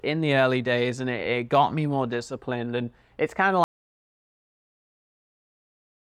in the early days and it, it got me more disciplined. And it's kind of